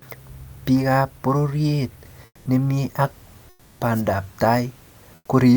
Bikap pororiet nemie ak bandaptai korib